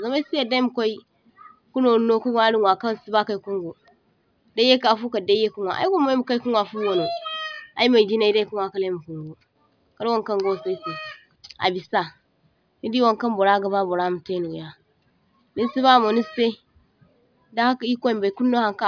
zama aysi yarda ay makwaika noru no ka nwari nwa kansi bakay kungu day yaika fu kadday ayyai ka nwa ay gwamma ay ma kai ka nwa fuwano ay mai jinai daiy ka nwakala ayma kungu kala wankaŋ ga wasa aysai a bisa nidi wankaŋ burra gaba burra ma tainoya dinsi bamo nisitai dan haka ir’kwai ma baykulu no hankaŋ